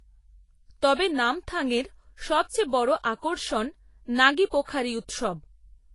তবে নামথাংয়ের সবচেয়ে বড় আকর্ষণ নাগি পোখারি উৎসব